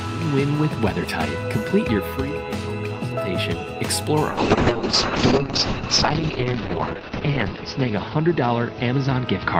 win with WeatherTight. Complete your free consultation. Explore our windows, doors, siding, and more. And snag a $100 Amazon gift